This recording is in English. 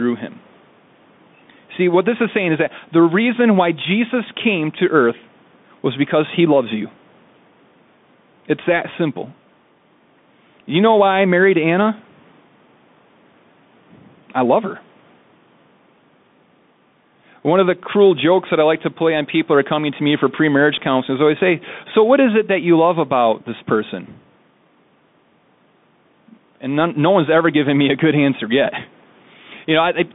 through him. See, what this is saying is that the reason why Jesus came to earth was because he loves you. It's that simple. You know why I married Anna? I love her. One of the cruel jokes that I like to play on people who are coming to me for pre-marriage counseling is always say, "So what is it that you love about this person?" And none, no one's ever given me a good answer yet. You know, I,